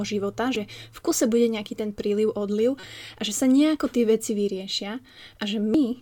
života, že v kuse bude nejaký ten príliv, odliv a že sa nejako tie veci vyriešia a že my